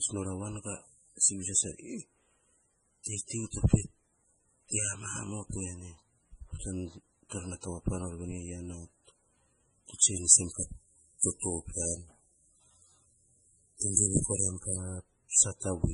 nora voan. Ka sivi sasarai tetivui to pe te amamato ene. Nata voa pa nor vene nan senis patoto pean. To geve koraim pasata tavui.